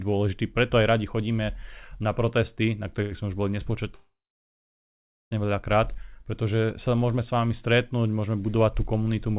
dôležitý. Preto aj radi chodíme na protesty, na ktorých sme už boli nespočetne veľakrát, pretože sa môžeme s vami stretnúť, môžeme budovať tú komunitu,